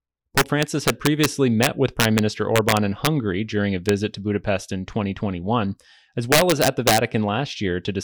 Pope Francis had previously met with Prime Minister Orban in Hungary during a visit to Budapest in 2021, as well as at the Vatican last year to